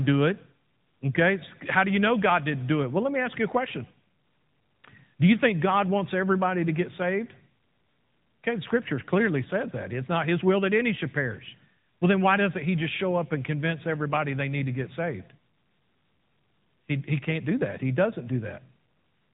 do it. Okay, how do you know God didn't do it? Well, let me ask you a question. Do you think God wants everybody to get saved? Okay, the scriptures clearly says that. It's not his will that any should perish. Well, then why doesn't he just show up and convince everybody they need to get saved? He, he can't do that. He doesn't do that.